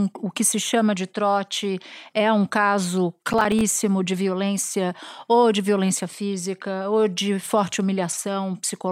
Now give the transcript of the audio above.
o que se chama de trote, é um caso claríssimo de violência, ou de violência física, ou de forte humilhação